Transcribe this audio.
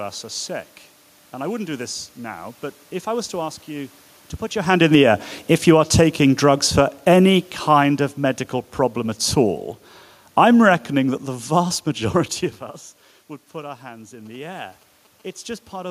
us are sick. And I wouldn't do this now, but if I was to ask you to put your hand in the air if you are taking drugs for any kind of medical problem at all, I'm reckoning that the vast majority of us would put our hands in the air. It's just part